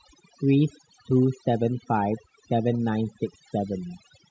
three two seven five seven nine six seven